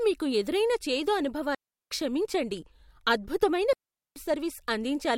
మీకు ఎదురైన చేదు అనుభవానికి క్షమించండి. అద్భుతమైన సర్వీస్ అందించాలని